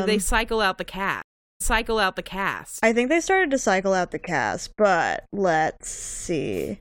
did they um, cycle out the cast? I think they started to cycle out the cast, but let's see.